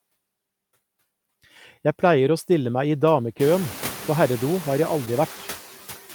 Jeg pleier å stille meg i damekøen, på herredo har jeg aldri vært.